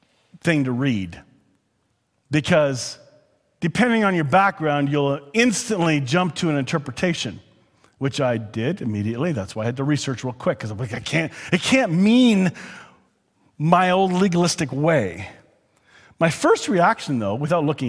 thing to read because depending on your background, you'll instantly jump to an interpretation, which I did immediately. That's why I had to research real quick because I'm like, I can't, it can't mean my old legalistic way. My first reaction, though, without looking